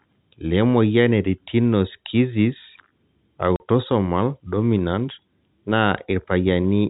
le moyian e Retinoschisis autosomal dominant naa irpayian